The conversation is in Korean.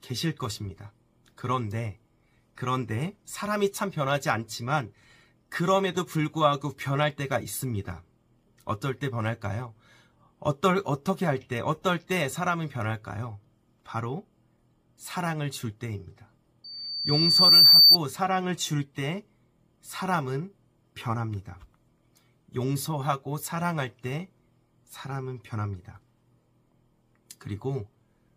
계실 것입니다. 그런데, 그런데 사람이 참 변하지 않지만 그럼에도 불구하고 변할 때가 있습니다. 어떨 때 변할까요? 어떨, 어떻게 할 때, 어떨 때 사람은 변할까요? 바로 사랑을 줄 때입니다. 용서를 하고 사랑을 줄 때 사람은 변합니다. 용서하고 사랑할 때 사람은 변합니다. 그리고